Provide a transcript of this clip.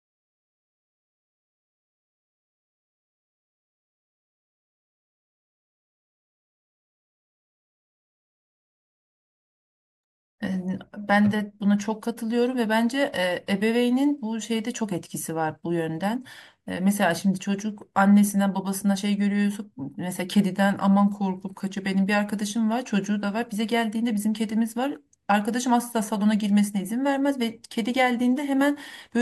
E, Ben de buna çok katılıyorum ve bence e, ebeveynin bu şeyde çok etkisi var bu yönden. E, Mesela şimdi çocuk annesinden babasına şey görüyorsa mesela kediden aman korkup kaçıyor. Benim bir arkadaşım var çocuğu da var bize geldiğinde bizim kedimiz var. Arkadaşım asla salona girmesine izin vermez ve kedi geldiğinde hemen